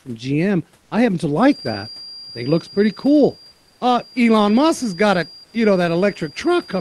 from GM. I happen to like that. I think it looks pretty cool uh, Elon Musk has got a you know that electric truck coming out,